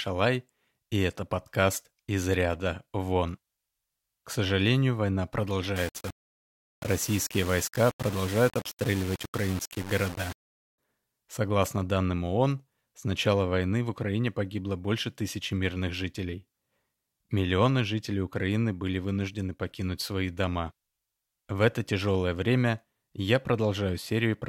Шалай, и это подкаст «Из ряда вон». К сожалению, война продолжается. Российские войска продолжают обстреливать украинские города. Согласно данным ООН, с начала войны в Украине погибло больше тысячи мирных жителей. Миллионы жителей Украины были вынуждены покинуть свои дома. В это тяжелое время я продолжаю серию